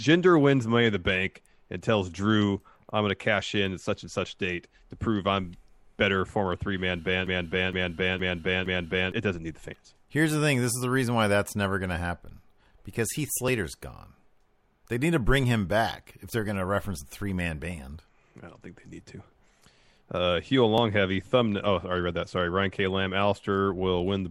Jinder wins Money in the Bank and tells Drew, "I'm going to cash in at such and such date to prove I'm better former three man band It doesn't need the fans. Here's the thing: this is the reason why that's never going to happen, because Heath Slater's gone. They need to bring him back if they're going to reference the three man band. I don't think they need to. Uh, heel long heavy thumb. Oh, I already read that. Sorry. Ryan K. Lamb. Aleister will win the